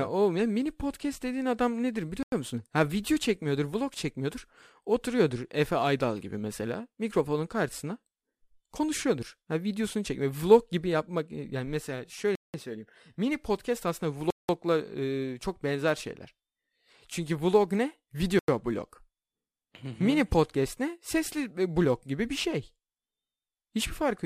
ya. o mini podcast dediğin adam nedir biliyor musun? Ha video çekmiyordur, vlog çekmiyordur. Oturuyordur Efe Aydal gibi mesela mikrofonun karşısına konuşuyordur. Ha videosunu çekme vlog gibi yapmak e, yani mesela şöyle söyleyeyim. Mini podcast aslında vlogla e, çok benzer şeyler. Çünkü vlog ne? Video blog. mini podcast ne? Sesli e, blog gibi bir şey. Hiçbir farkı